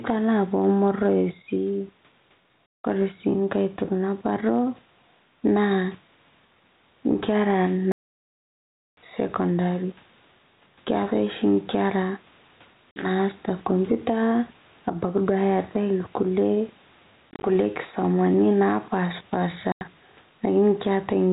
tana poo moroyoo sii. Kore sii nkaai naparuu naa nkeera sekondarii. Keetai shii nkeera naaesita nkomputa abaki duake eetai lkulee nkulee nkisomani naapashpasha , lakini keetai